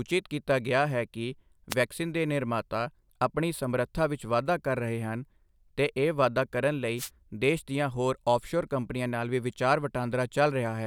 ਸੂਚਿਤ ਕੀਤਾ ਗਿਆ ਕਿ ਵੈਕਸੀਨ ਦੇ ਨਿਰਮਾਤਾ ਆਪਣੀ ਸਮਰੱਥਾ ਵਿੱਚ ਵਾਧਾ ਕਰ ਰਹੇ ਹਨ ਤੇ ਇਹ ਵਾਧਾ ਕਰਨ ਲਈ ਦੇਸ਼ ਦੀਆਂ ਹੋਰ ਔਫ਼ਸ਼ੋਰ ਕੰਪਨੀਆਂ ਨਾਲ ਵੀ ਵਿਚਾਰ ਵਟਾਂਦਰਾ ਚੱਲ ਰਿਹਾ